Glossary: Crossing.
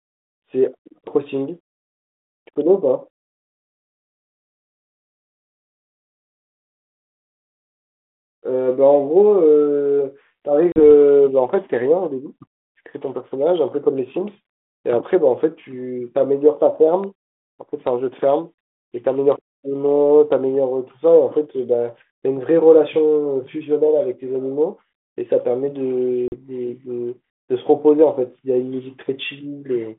c'est Crossing. Tu connais ou pas? Euh, bah, en gros, euh, t'arrives, euh, bah, en fait, t'es rien au début. Tu crées ton personnage, un peu comme les Sims. Et après, bah, en fait, tu t'améliores ta ferme. En fait, c'est un jeu de ferme. Et t'améliores tes animaux, t'améliores euh, tout ça. Et en fait, euh, bah, t'as une vraie relation euh, fusionnelle avec tes animaux. Et ça permet de, de, de, de se reposer, en fait. Il y a une musique très chill et